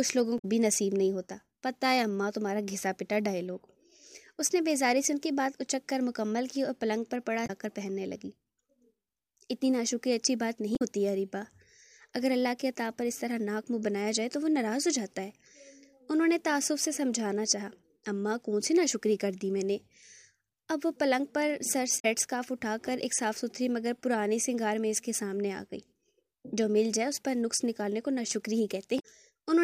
कुछ लोगों भी नसीब नहीं होता पता है अम्मा तुम्हारा घिसा पिटा डायलॉग उसने बेजारी से उनकी बात उचक कर मुकम्मल की और पलंग पर पड़ा उठाकर पहनने लगी इतनी नाशुक्री अच्छी बात नहीं होती है अरीबा अगर अल्लाह के अता पर इस तरह नाक मुँह बनाया जाए तो वो नाराज़ हो जाता है उन्होंने तासुब से समझाना चाहा अम्मा कौन सी नाशुक्री कर दी मैंने अब वो पलंग पर सर रेड स्काफ उठाकर एक साफ़ सुथरी मगर पुरानी सिंगार मेज़ के सामने आ गई जो मिल जाए उस पर नुक्स निकालने को नाशुक्री ही कहते उन्होंने